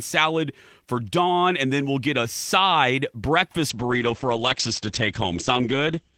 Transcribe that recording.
salad for Dawn, and then we'll get a side breakfast burrito for Alexis to take home. Sound good?